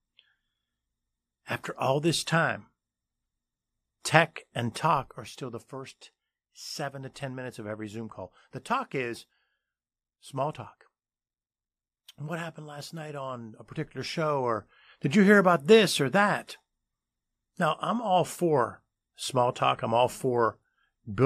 After all this time, tech and talk are still the first seven to 10 minutes of every Zoom call. The talk is small talk. What happened last night on a particular show? Or did you hear about this or that? Now, I'm all for small talk. I'm all for